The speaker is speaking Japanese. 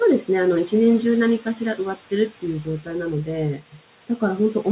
うですね。あの、一年中何かしら植わってるっていう状態なので、だから本当お